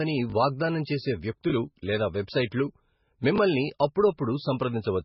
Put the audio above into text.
వాగ్దానం చేసే వ్యక్తులు లేదా వెబ్సైట్లు మిమ్మల్ని అప్పుడప్పుడు సంప్రదించవచ్చు.